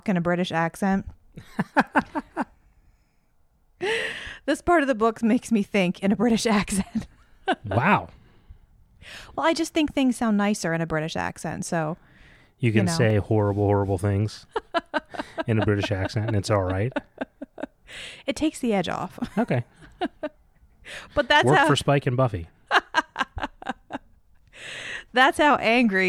in a British accent. this part of the book makes me think in a British accent. wow. Well, I just think things sound nicer in a British accent. So you can you know. say horrible, horrible things in a British accent, and it's all right. It takes the edge off. Okay. but that's work how... for Spike and Buffy. that's how angry